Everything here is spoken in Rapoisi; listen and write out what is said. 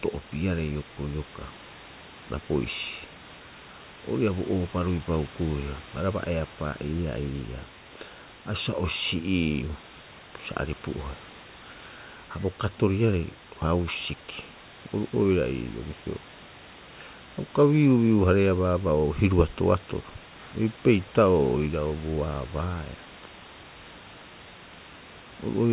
kato'opiarei hioko'i iokaa, Rapoisi. Ori'ii'aa bo ohopa a rui'opa hukuia arabaa eapaa'iia ii'aa, ha o si'iiu sa aripu 'ohe ha bo katoriarei hausiki, oru oira ii; oo bisio, a uka biubiu- haareea baabaa oo hiruatoatoro epeita'oo oira'o boabaaea oru oira